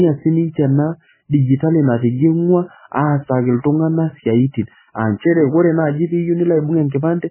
sininche ena digitali natijingwa aasaki iltunganak isiatin. Aa nchere ore naji teniyieu nilo aibung enkipande